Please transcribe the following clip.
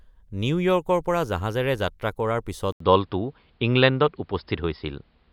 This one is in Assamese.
নিউয়ৰ্কৰ পৰা জাহাজেৰে যাত্ৰা কৰাৰ পিছত দলটো ইংলেণ্ডত উপস্থিত হৈছিল।